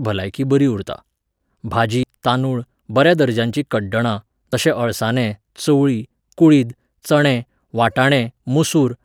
भलायकी बरी उरता. भाजी, तांदूळ, बऱ्या दर्जाचीं कड्डणां, जशे अळसांदे, चवळी, कुळीद, चणे, वाटाणे, मसूर,